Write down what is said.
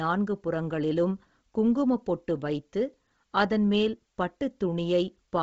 நான்கு புறங்களிலும் குங்குமப் பொட்டு வைத்து, அதன் மேல் பட்டுத் துணியை,